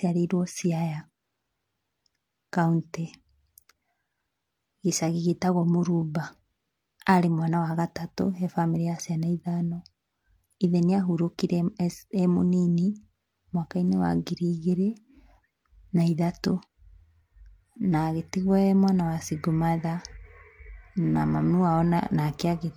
aciarĩirwo Siaya kauntĩ gĩcagi gĩtagwo mũrumba, arĩ mwana wa gatatũ he bamĩrĩ ya ciana ithano, ithe nĩ ahurũkire ee mũnini mwaka-inĩ wa ngiri igĩrĩ na ithatũ, na agĩtigwo ee mwana wa single mother na mamu wao nake